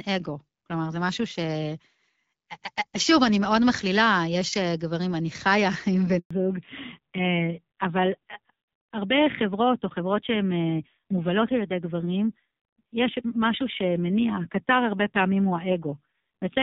אגו. כלומר, זה משהו ש... שוב, אני מאוד מכלילה, יש אה, גברים, אני חיה עם בן זוג, אה, אבל הרבה חברות או חברות שהן מובלות על ידי גברים, יש משהו שמניע, הקטר הרבה פעמים הוא האגו. ואצלנו